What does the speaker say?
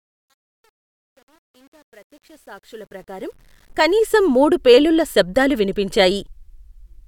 అనేక నివేదికలు ఇంకా ప్రత్యక్ష సాక్షుల ప్రకారం, కనీసం మూడు పేలుళ్ల శబ్దాలు వినిపించాయి.